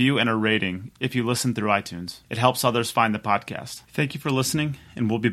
and a rating if you listen through iTunes. It helps others find the podcast. Thank you for listening, and we'll be